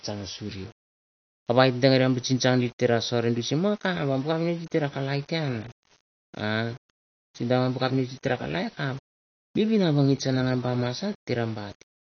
tsang suria. Va it dengarian bu tsingtsang di te ra sor duis mo a kap bu kapinots git te ra kalai te an. Sim taim bu kapinots di te ra kalai akap mi vinavangits nangaba te ra bat.